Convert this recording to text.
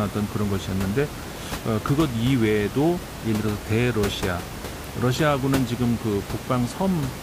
어떤 그런 것이었는데 어 그것 이외에도 예를 들어서 대러시아 러시아하고는 지금 그 북방